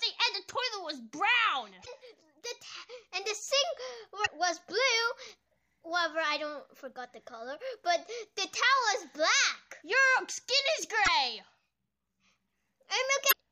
forgot the color, but the towel is black. Your skin is gray. And look